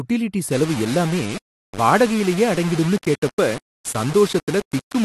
utility செலவு எல்லாமே வடகையிலையே அடங்கிடும்னு கேட்டப்ப சந்தோஷத்துல